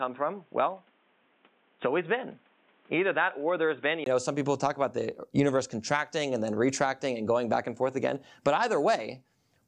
come from? Well, it's always been. Either that or there's been, you know, some people talk about the universe contracting and then retracting and going back and forth again. But either way,